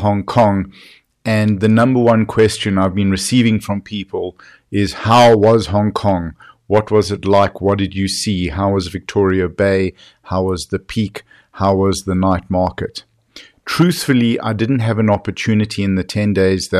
Hong Kong, and the number one question I've been receiving from people is How was Hong Kong? What was it like? What did you see? How was Victoria Bay? How was the peak? How was the night market? Truthfully, I didn't have an opportunity in the 10 days that